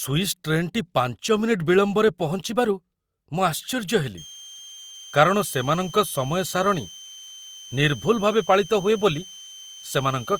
Swiss ଟ୍ରେନ୍‌ଟି ୫ minute ବିଳମ୍ବରେ ପହଞ୍ଚିବାରୁ ମୁଁ ଆଶ୍ଚର୍ଯ୍ୟ ହେଲି, କାରଣ ସେମାନଙ୍କ ସମୟ ସାରଣୀ ନିର୍ଭୁଲ ଭାବେ ପାଳିତ ହୁଏ ବୋଲି ସେମାନଙ୍କ